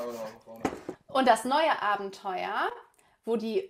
Ja. Und das neue Abenteuer, wo die